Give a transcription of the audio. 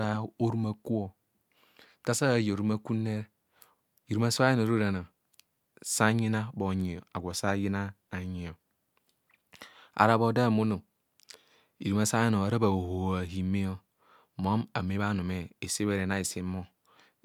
araa o nimakwo. Nta ase aya orumakum re, hirumasaa onoo ora orana, sanyina bhonyio. Agwọ sanyina aanyio. Ara bhi odo a humono, hirumasa anoo ara bhahohobha hime ọ. Mom ame bha anyme, esebho era enang isin bho,